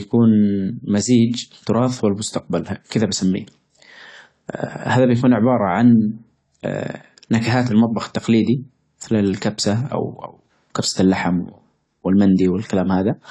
بيكون مزيج تراث والمستقبل كدا بسميه، آ هذا بيكون عبارة عن آآ نكهات المطبخ التقليدي مثل الكبسة أو-أو كبسة اللحم والمندي والكلام هذا،